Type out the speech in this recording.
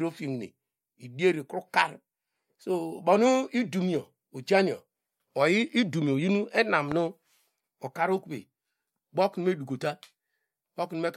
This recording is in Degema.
ofiekine, idier ukar so. bonu idum ojaniyo oyi idumyo oyin enam nu okar oku wey boku nu me dukota bo ku nu meka